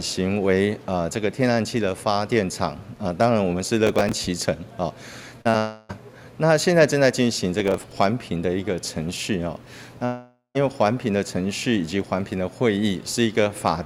型为啊这个天然气的发电厂啊，当然我们是乐观其成啊。那那现在正在进行这个环评的一个程序哦。那因为环评的程序以及环评的会议是一个法